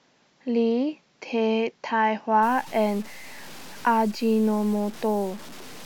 Lee Tai Hua and Ajinomoto